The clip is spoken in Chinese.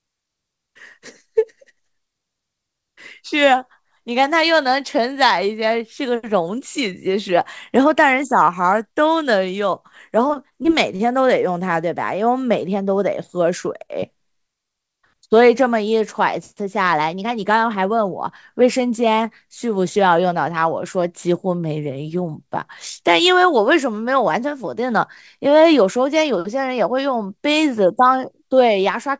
是，你看它又能承载一些，是个容器，其实，然后大人小孩儿都能用，然后你每天都得用它，对吧？因为我们每天都得喝水，所以这么一揣测下来，你看你刚刚还问我卫生间需不需要用到它，我说几乎没人用吧。但因为我为什么没有完全否定呢？因为有时候间有些人也会用杯子当对牙刷